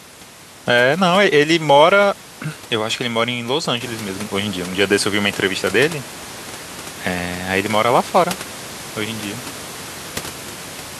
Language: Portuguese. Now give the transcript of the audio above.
É, não, e- ele mora. Eu acho que ele mora em Los Angeles mesmo, hoje em dia. Um dia desse eu vi uma entrevista dele. É, aí ele mora lá fora, hoje em dia.